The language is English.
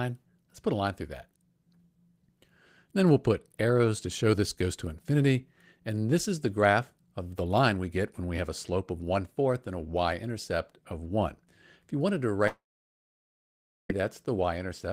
Let's put a line through that. Then we'll put arrows to show this goes to infinity. And this is the graph of the line we get when we have a slope of 1 fourth and a y-intercept of 1. If you wanted to write that's the y-intercept,